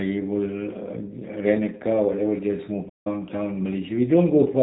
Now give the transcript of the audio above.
will uh rent a car whatever just move around town Malaysia we don't go